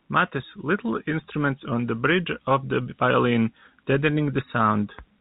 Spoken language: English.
Mutes little instruments on the bridge of the violin, deadening the sound.